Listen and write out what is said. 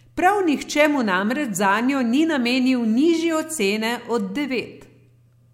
Prav nihče mu namreč zanjo ni namenil nižje ocene od devet.